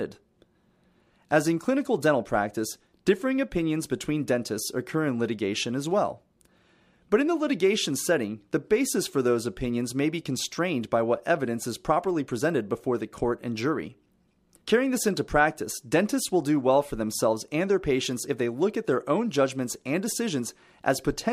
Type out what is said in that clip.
As in clinical dental practice, differing opinions between dentists occur in litigation as well. But in the litigation setting, the basis for those opinions may be constrained by what evidence is properly presented before the court and jury. Carrying this into practice, dentists will do well for themselves and their patients if they look at their own judgments and decisions as